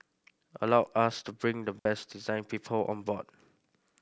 allowed us to bring the best design people on board